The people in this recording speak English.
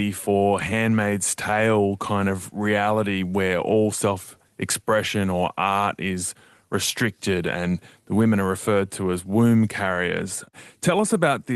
1984 Handmaid's Tale kind of reality where all self expression or art is restricted and the women are referred to as womb carriers. Tell us about